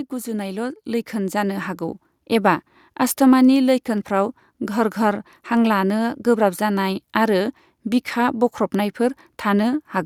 गुजुनायाल' लैखोन जानो हागौ, एबा आस्थमानि लैखोनफ्राव घरघर, हां लानो गोब्राब जानाय आरो बिखा बख्रबनायफोर थानो